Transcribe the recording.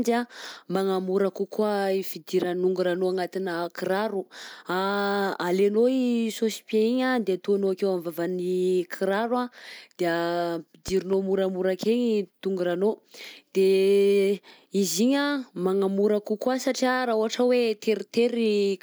anh magnamora kokoa i fidiran'ny ny ongoranao agnatinà kiraro. _x000D_ Alainao i chausse-pied igny anh de ataonao akeo am'vavan'ny kiraro anh de ampidirinao moramora akegny tongoranao, de izy igny anh magnamora kokoa satria raha ohatra hoe teritery